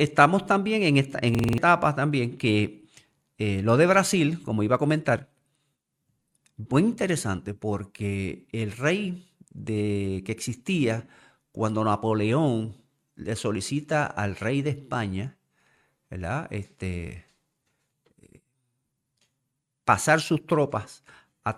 estamos también en esta, en etapa también que eh, lo de Brasil, como iba a comentar, muy interesante porque el rey de, que existía cuando Napoleón le solicita al rey de España, Este, pasar sus tropas a